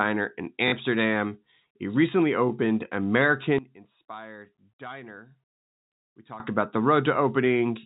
Diner in Amsterdam, a recently opened American inspired diner. We talk about the road to opening,